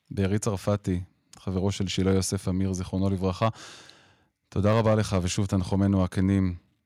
בארי צרפתי, חברו של שילה יוסף אמיר, זיכרונו לברכה, תודה רבה לך, ושוב תנחומינו הכנים